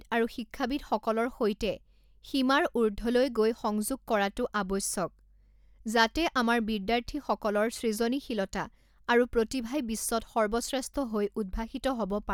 আৰু শিক্ষাবিদসকলৰ সৈতে সীমাৰ ঊৰ্ধলৈ গৈ সংযোগ কৰাটো আৱশ্যক যাতে আমাৰ বিদ্যাৰ্থীসকলৰ সৃজনীশীলতা আৰু প্ৰতিভাই বিশ্বত সৰ্বশ্ৰেষ্ঠ হৈ উদ্ভাসিত হ’ব